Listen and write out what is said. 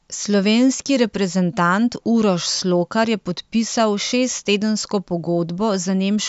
Slovenski reprezentant Uroš Slokar je podpisal šesttedensko pogodbo z nemško